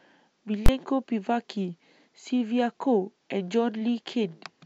Milenko Prvacki Sylvia Kho and John Le Cain